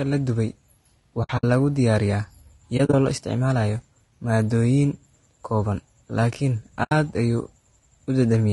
la dubay waxaa lagu diyaariyaa iyadoo la isticmaalayo maaddooyin kooban laakiin aad ayuu u dhadhamiyaa.